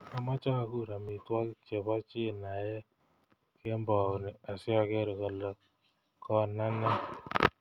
Amache aguur amitwogik chebo chinaek kembouni asiageer kole Kona ne